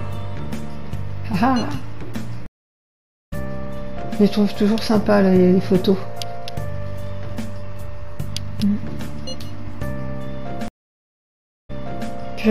ah ah. Je les trouve toujours sympa les, photos. Purée,